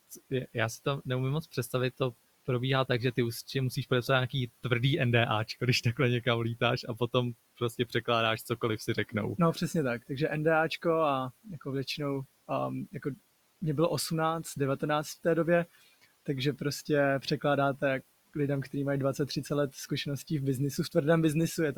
já si to neumím moc představit, to probíhá tak, že ty určitě musíš podepsat nějaký tvrdý NDA, když takhle někam lítáš a potom prostě překládáš cokoliv si řeknou. No přesně tak, takže NDAčko a jako většinou, um, jako mě bylo 18, 19 v té době, takže prostě překládáte lidem, kteří mají 20-30 let zkušeností v biznisu, v tvrdém biznisu je